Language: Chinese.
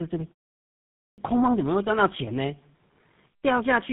这边，这空方怎么会赚到钱呢？掉下